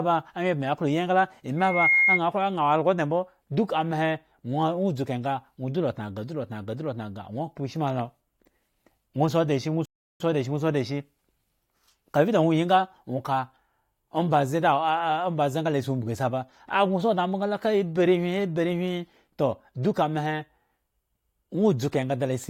aba awyen baŋ klo yi engla, ame aba aŋ aŋha wo algo odŋe mbo, duk amehe ŋwo dzu kahe nga ŋwo dzu latna agah, ŋwo dzu latna agah, dzu latna agah ŋwo kpo shi malo, ŋwo shi da shi, ŋwo shi da shi, ŋwo shi da shi, kafi da ŋwo yi nga ŋwo ka ombaze doa ana ombaze nga lo si umbugu asi aba agŋo si odŋa mbo nga akpo la ka abi arehwi, abi arehwi toh duka ama he ŋwo dzu kahe nga do akpo la